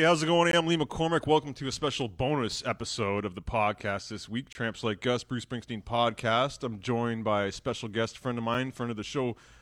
how's it going? I'm Lee McCormick. Welcome to a special bonus episode of the podcast this week, Tramps Like Us, Bruce Springsteen podcast. I'm joined by a special guest, friend of mine, friend of the show,